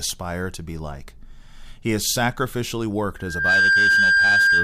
aspire to be like. He has sacrificially worked as a bivocational pastor